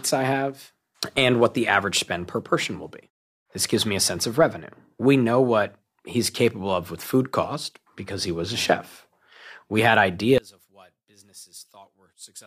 I have and what the average spend per person will be. This gives me a sense of revenue. We know what he's capable of with food cost because he was a chef. We had ideas of what businesses thought were successful